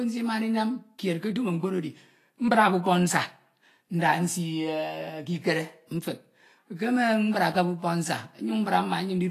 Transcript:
nsimade ndinam kied ke otu mme mkpo oro edi, mbra obuk pọk nsa nda nsi ekikere mfep, ke me mbra ke obukpọk nsa nnyuñ mbra mma nyoñ ndiduọk